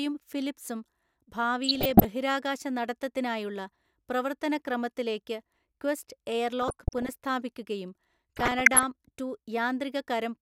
ഫിലിപ്‌സും ഭാവിയിലെ ബഹിരാകാശ നടത്തത്തിനായുള്ള പ്രവർത്തന ക്രമത്തിലേക്ക് ക്വസ്റ്റ് എയർലോക്ക് പുനഃസ്ഥാപിക്കുകയും കാനഡാം റ്റു യാന്ത്രിക കരം